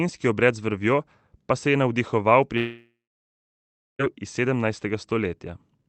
obred z vrvjo pa se je navdihoval pri iz sedemnajstega stoletja.